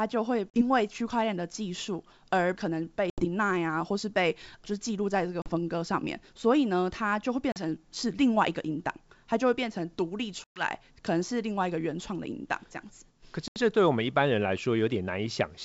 就会因为区块链的技术而可能被 deny 啊，或是被就是记录在这个分割上面，所以呢，它就会变成是另外一个音档。它就会变成独立出来，可能是另外一个原创的音档这样子。可是这对我们一般人来说有点难以想